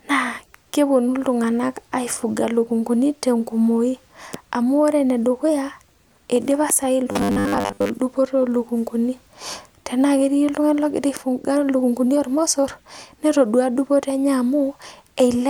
naa keponu iltunganak aifuga ilukunguni tenkumoyu amu ore ene dukuya eidipa saai iltunganak atodol dupoto oo lukunguni tenaa ketii oltungani logira aifuga ilukunguni ormosor netodua dupoto enye amu eilepa